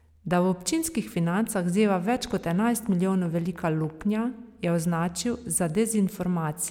Da v občinskih financah zeva več kot enajst milijonov velika luknja, je označil za dezinformacijo.